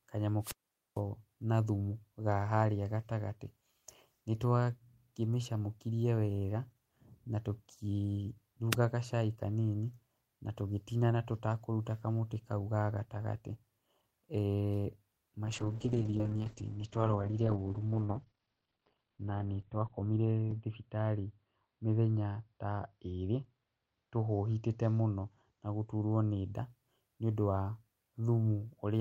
kanyamũ gakoragwo na thumu ga harĩa gatagatĩ. Nĩ twakĩmĩcamũkirie wega, na tũkĩruga gacai kanini, na tũgĩtinana tũtakũruta kamũtĩ kau ga gatagatĩ. Macũngĩrĩrio nĩ atĩ nĩ twarwarire ũru mũno na nĩ twakomire thibitarĩ mĩthenya ta ĩĩrĩ tũhũhitĩte mũno na gũturwo nĩ nda nĩ ũndũ wa thumu ũrĩa